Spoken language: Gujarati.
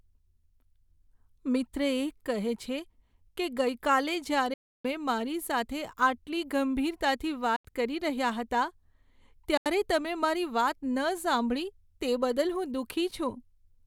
મિત્ર એક કહે છે કે ગઈકાલે જ્યારે તમે મારી સાથે આટલી ગંભીરતાથી વાત કરી રહ્યા હતા ત્યારે તમે મારી વાત ન સાંભળી તે બદલ હું દુઃખી છું.